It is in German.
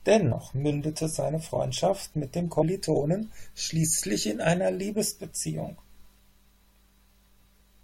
Dennoch mündete seine Freundschaft mit dem Kommilitonen schließlich in einer Liebesbeziehung.